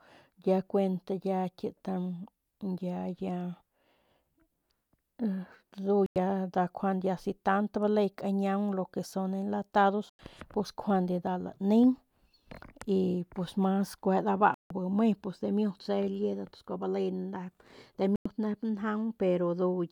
ya kuent ya kit ya ya ndu ya si tant bale kañiaung lo que son enlatados pues kjuande nda laneng y pus mas kueje dabau bi me pus damiut se liedat sku baledat dimiut nep njaung pero ndu